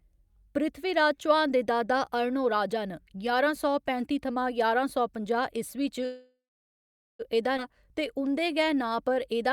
पृथ्वीराज चौहान दे दादा अर्णोराजा न ञारां सौ पैंत्ती थमां ञारां सौ पंजाह्‌ ईस्वी च एह्‌‌‌दा ते उं'दे गै नांऽ पर एह्‌‌‌दा